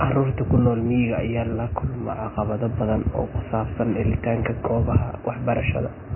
Carruurta ku nool miyiga ayaa la kulma caqabado badan oo ku saabsan helitaanka goobaha waxbarashada.